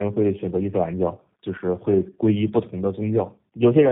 人会选择伊斯兰教，就是会皈依不同的宗教。有些人